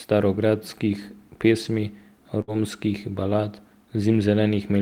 starogradskih pesmi, romskih balad, zimzelenih